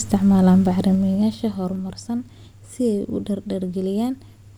isticmaalaan bacrimiyeyaasha horumarsan si ay u dardargeliyaan